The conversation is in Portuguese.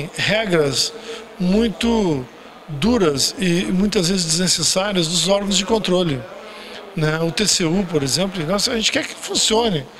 regras muito duras e muitas vezes desnecessárias dos órgãos de controle. Né? O TCU, por exemplo, nossa a gente quer que funcione,